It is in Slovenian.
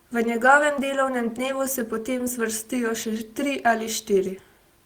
V njegovem delovnem dnevu se potem zvrstijo še tri ali štiri.